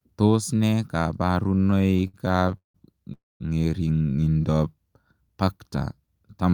Tos nee kabarunoik ap ngeringindop Pacta